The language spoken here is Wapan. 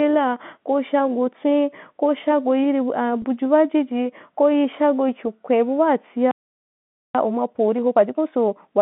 tela ko shago tsweu, ko shago yiri abugu baa jiji, ko yii shago kinkwen bu baatia uma po uri ho pajukun so,